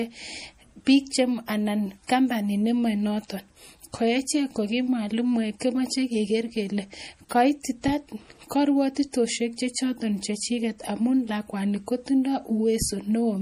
bike anan kampunit Nemo notoon. Echek akechek kokimwalimuek kemoche kegeer kele kaitita karwatitosiek chechoton chechiget amun lakwani kotindoo uwezo